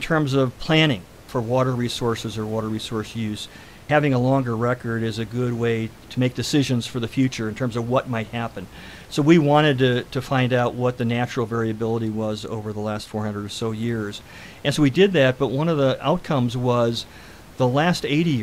terms of planning for water resources or water resource use, having a longer record is a good way to make decisions for the future in terms of what might happen. So we wanted to, to find out what the natural variability was over the last 400 or so years. And so we did that, but one of the outcomes was the last 80